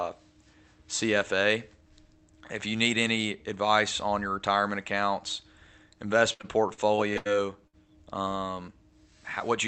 CFA. If you need any advice on your retirement accounts, investment portfolio, um, how, what you